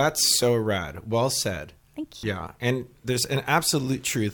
That's so rad. Well said. Thank Yeah. And there's an absolute truth